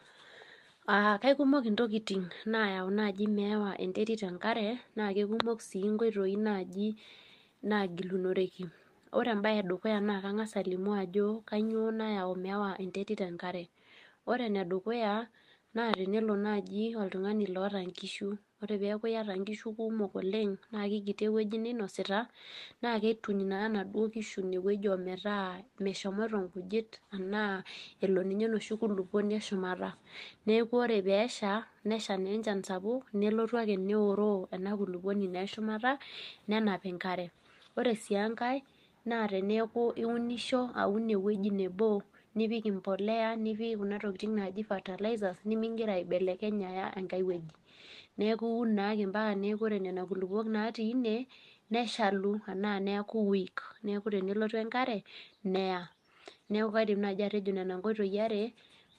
Kaikumok ntokiting naiko naaji meewa enterit enkare na keikumok sii nkoitoi naaji naagilunoreki. Ore embae edukuya naa kangas alimu ajo kainyoo nayau meewa enterit enkare .Ore enedukuya naa tenelo naaji oltungani oota nkishu ,ore peeku iyata nkishu kumok oleng naa kikiti eweji ninosita, naa kituny naa nena kishu metaa meshomoito nkujit enaa elo ninye enoshi kulupuoni eshumata .Neeku naa ore ake pee esha nelotu enkare sapuk neoroo ena kulukuonu naa eshumata nenapi enkare .Ore sii enkae naa teneeku iunisho aun eweji nebo nipik embolea nipik kuna tokiting naaji fertilizers nimingira aibelekeny aya enkae eweji. Neeku iun naake mpaka neeku ore nena kulukuok naatiika ine, neshaku enaa neeku weak neeku tenelotu enkare neya .Neeku kaidim naaji atejo nena nkoitoi are